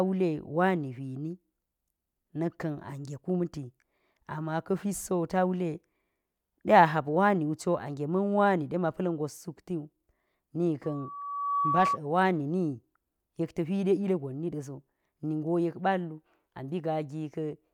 wule wani nwini na̱ka nge kumti ama ka̱ hwitso ta wule de hap wani wociwo a ngema̱n wani de ma pa̱l ngat suktiwu nikan mbetlga̱ wani niyi yek ta̱ hwide ilgon niɗa̱ so, ningo yek ɓa̱llu ambigaa gi ka̱